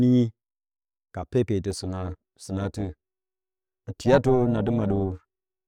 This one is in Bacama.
ningyi ka pepeləsɨna sinati tiyatə na dɨ madə